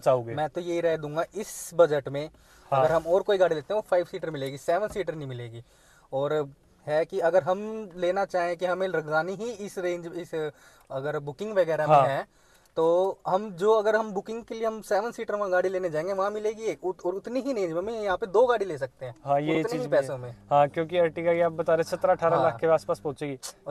चाहोगे मैं तो यही राय दूंगा इस बजट में हाँ। अगर हम और कोई गाड़ी लेते हैं वो फाइव सीटर मिलेगी सेवन सीटर नहीं मिलेगी और है कि अगर हम लेना चाहें कि हमें रगदानी ही इस रेंज इस अगर बुकिंग वगैरह हाँ। में है तो हम जो अगर हम बुकिंग के लिए हम सेवन सीटर में गाड़ी लेने जाएंगे वहाँ मिलेगी एक उत, और उतनी ही रेंज में यहाँ पे दो गाड़ी ले सकते हैं हाँ ये चीज पैसों में हाँ क्योंकि अर्टिगा आप बता रहे सत्रह अठारह लाख हाँ। के आसपास पहुंचेगी